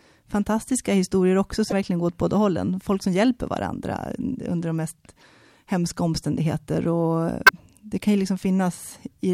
fantastiska historier också, så verkligen gå åt båda hållen. Folk som hjälper varandra under de mest hemska omständigheter och det kan ju liksom finnas, i,